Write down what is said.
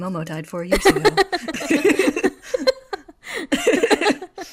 Momo died four years ago.